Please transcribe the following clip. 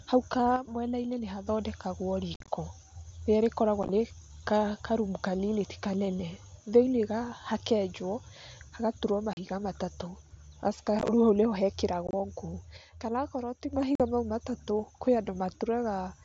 Hau kamwena-inĩ nĩ hathondekagwo riko, rĩrĩa rĩkoragwo nĩ karumu kanini ti kanene, thĩ-inĩ hakenjwo, hagaturwo mahiga matatũ, hagacoka rĩu hau nĩho hekĩragwo ngũ. Kana okorwo ti mahiga mau matatũ, kũrĩ andũ maturaga